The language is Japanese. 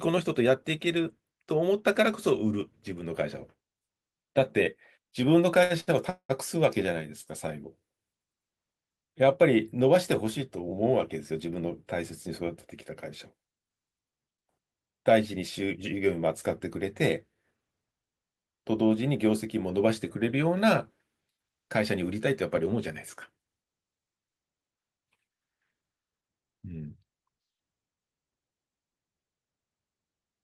この人とやっていけると思ったからこそ売る、自分の会社を。だって、自分の会社を託すわけじゃないですか、最後。やっぱり伸ばしてほしいと思うわけですよ。自分の大切に育ててきた会社を。大事に従業員も扱ってくれて、と同時に業績も伸ばしてくれるような会社に売りたいとやっぱり思うじゃないですか。うん。